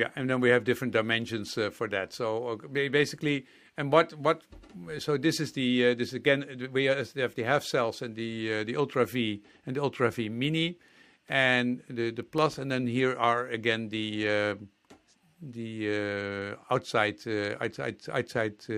Yeah, and then we have different dimensions uh, for that. So basically, and what what so this is the this again we have the half cells and the the Ultra V and the Ultra V Mini and the, the plus, and then here are again the uh, the uh, outside uh, outside outside uh,